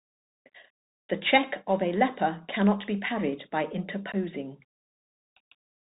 The check of a leaper cannot be parried by interposing.